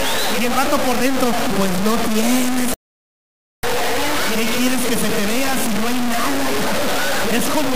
Y el vato por dentro, pues no tienes. ¿Qué quieres que se te vea si no hay nada? Es como